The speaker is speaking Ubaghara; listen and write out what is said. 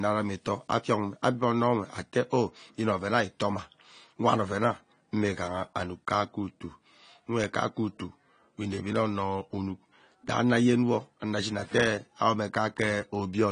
inarame itoo afiong me abib onoo ate oh yene ovenaa itoma, wane ovena mme igha kaeke utum uwe kaeke utun we inevi mme ono unuik daimi ayenwo ashin atea awo mme kaeke obie